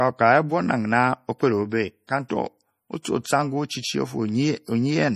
buon nang'na okpet-o-bi kanto otuba ke. ochi-ochi ofu onyiyen.